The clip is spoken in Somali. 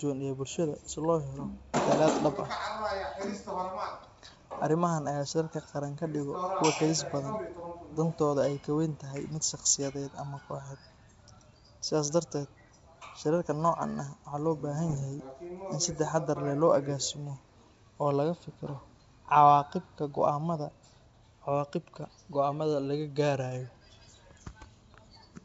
duwan ee bulshada si loo helo matalaad dhab ah. Arimahan ayaa shirarka qaran ka dhiga kuwo kadis badan leh, dantoodu ay ka weyn tahay mid shaqsiyeed ama kooxeed. Sidaas darteed, shirarka noocan ah waxaa loo baahan yahay in si taxaddar leh loo agaasimo oo looga fekero cawaaqibka go'aamada laga gaarayo.